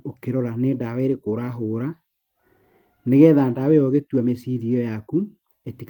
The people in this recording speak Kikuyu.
ũkĩrora nĩ ndawa ĩrĩkũ ũrahũra nĩgetha ndawa ĩyo ũgĩtua mĩciri ĩyo yaku